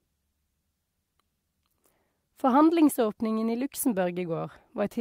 Forhandlingsåpningen i Luxembourg i går var et